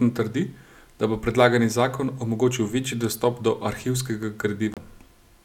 trdi, da bo predlagani zakon omogočil večji dostop do arhivskega gradiva.